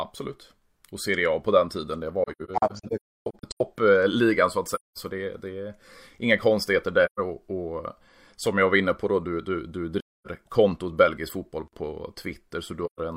Absolut. Och Serie A på den tiden, det var ju toppligan top, så att Så det, det är inga konstigheter där. Och, och, som jag var inne på då, du, du, du driver kontot Belgisk fotboll på Twitter. Så du har en